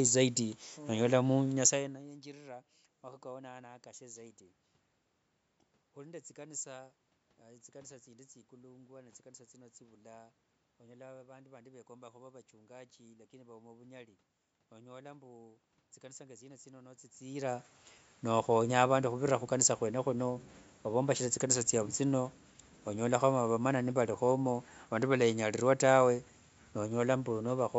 zaidi nonyola mu nasaye niyenjirira, makhuako nakasia zaidi. Khuli nende thikanisa, thikanisa thindi thikulungwa na thikanisa thino thivula, onyola vandu vandi vekombanga khuva vachungaji lakini vavula vunyali. Onyola mbu thikanisa thiene thino nothithira nokhonya vandu khuvirira, khukanisa khwene khuno. Ovombashira thikanisa thiavu thino, onyolakho vamanani valikhomo, vandu valenyarurua tawe nonyola mbu, novakhonya